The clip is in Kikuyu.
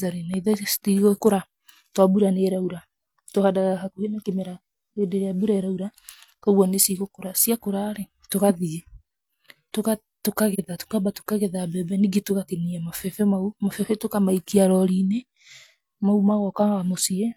rĩ, na ithĩ citigũkũra tondũ mbura nĩ ĩraura, tũhandaga hakuhĩ na kĩmera hĩndĩ ĩrĩa mbura ĩraura, koguo nĩ cigũkũra, ciakũra rĩ tũgathiĩ tũkagetha, tũkamba tũkagetha mbembe ningĩ tũgatinia mabebe mau, mabebe tũkamaikia rori-inĩ mau magokaga mũciĩ,